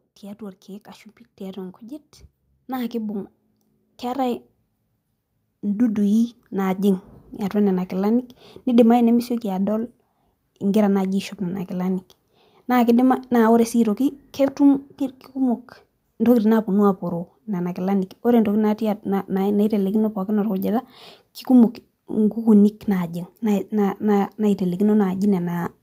tiatua irkeek ashu ipik tiatua nkujit naa ekibung',keetae idudui naajing' atua Nena Kilani, nidimayu nimisioki ado igira naaji aishoo Nena kilanik. naa ore sii aitoki ketum. kikumok Intokitin naapuonu aaporoo. nena kilanik. ore ntokitin naitelekino pookin orkujita. kikumok nkukunik naajing'.naotelekino naaji Nena